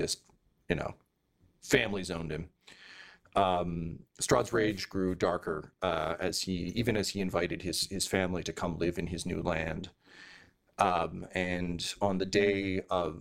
just you know, family zoned him. Um, Strahd's rage grew darker uh, as he, even as he invited his his family to come live in his new land. Um, and on the day of